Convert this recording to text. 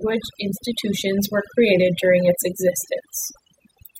institutions were created during its existence.